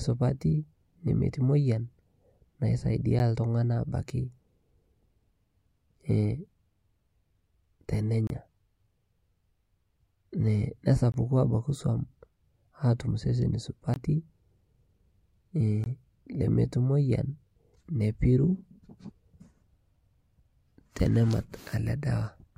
supatii nemetii moiyan naisaidia ltungana abaki tenenyaa nesapukuu abakii suom atum seseni supati lemetii moiyan nepiruu tenemat alee dawaa